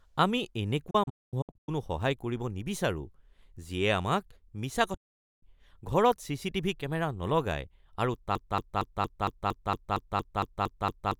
আমি এনেকুৱা মানুহক কোনো সহায় কৰিব নিবিচাৰোঁ যিয়ে আমাক মিছা কথা ঘৰত চিচিটিভি কেমেৰা নলগায় আৰু তাৰ